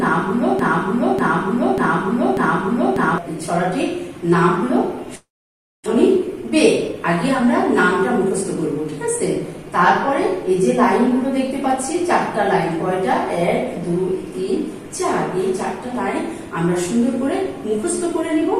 ছড়াটির নাম হলো সোনামণি বে আগে আমরা নামটা মুখস্থ করব ঠিক আছে তারপরে এই যে লাইনগুলো দেখতে পাচ্ছি চারটা লাইন কয়টা এক দুই তিন চার এই চারটা লাইন আমরা সুন্দর করে মুখস্থ করে নিব